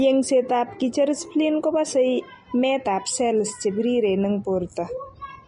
Yengset ap kicher spleen kopose meet ap cells che piriren en porto.